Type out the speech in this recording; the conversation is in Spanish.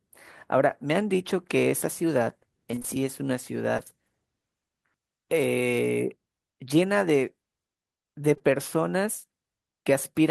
Ahora, me han dicho que esa ciudad en sí es una ciudad eh, llena de, de personas que aspiran